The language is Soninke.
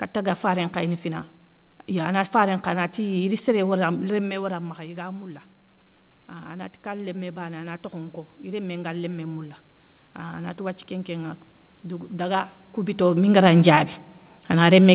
kata ga faré nkhayini fina yo ana faré nkhayi anati ir séréworam rémé woramemakha iga moula, an anati kan lémé bané ana tokho nko, iré nŋa lémé moula ahh anati wathie kénkénŋa dougou daga kou bito mingara ndiabi, ana rémé